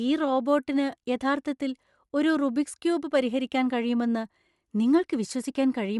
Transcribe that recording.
ഈ റോബോട്ടിന് യഥാർത്ഥത്തിൽ ഒരു റുബിക്സ് ക്യൂബ് പരിഹരിക്കാൻ കഴിയുമെന്ന് നിങ്ങൾക്ക് വിശ്വസിക്കാൻ കഴിയുമോ?